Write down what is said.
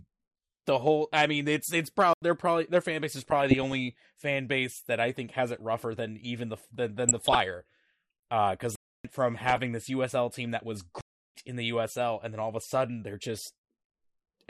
the whole i mean it's it's probably they're probably their fan base is probably the only fan base that i think has it rougher than even the than, than the fire because went from having this usl team that was great in the usl and then all of a sudden they're just